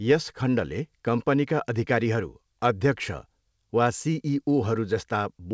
यस खण्डले कम्पनीका अधिकारीहरू, अध्यक्ष वा सिइओहरू जस्ता